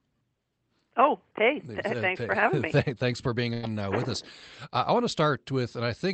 Oh, hey, th- thanks for having me. thanks for being on uh, with us. Uh, I want to start with, and I think